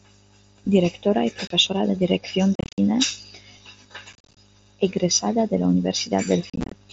Directora y profesora de dirección de cine egresada de la Universidad del Cine.